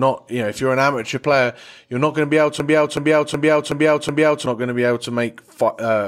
not, you know, if you're an amateur player, you're not going to be able to not going to be able to make five, uh,